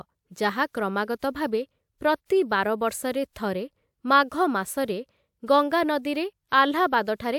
ଯାହା କ୍ରମାଗତଭାବେ ପ୍ରତି ବାର ବର୍ଷରେ ଥରେ, ମାଘ ମାସରେ ଗଙ୍ଗା ନଦୀରେ, ଆହ୍ଲାବାଦଠାରେ